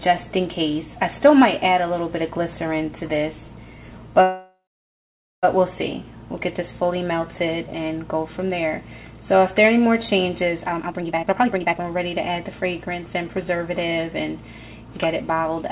just in case. I still might add a little bit of glycerin to this, but we'll see. We'll get this fully melted and go from there. So if there are any more changes, um, I'll bring you back. But I'll probably bring you back when we're ready to add the fragrance and preservative and get it bottled